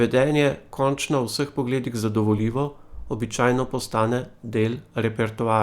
vedenje končno v vseh pogledih zadovoljivo, običajno postane del repertoarja.